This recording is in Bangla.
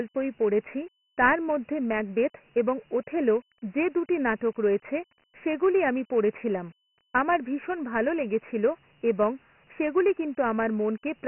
গল্পই পড়েছি, তার মধ্যে 'ম্যাকবেথ' এবং 'ওথেলো' যে দুটি নাটক রয়েছে, সেগুলি আমি পড়েছিলাম, আমার ভীষণ ভালো লেগেছিল এবং সেগুলি কিন্তু আমার মনকে